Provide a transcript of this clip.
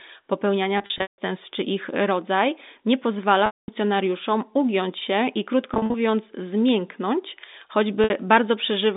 popełniania przestępstw czy ich rodzaj, nie pozwala funkcjonariuszom ugiąć się i krótko mówiąc zmięknąć, choćby bardzo przeżywał